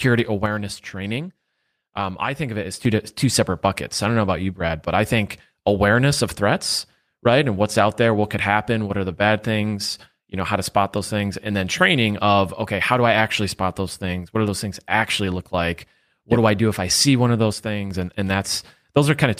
awareness training. Um, I think of it as two two separate buckets. I don't know about you, Brad, but I think awareness of threats, right, and what's out there, what could happen, what are the bad things, you know, how to spot those things, and then training of okay, how do I actually spot those things? What do those things actually look like? What do I do if I see one of those things? And and that's those are kind of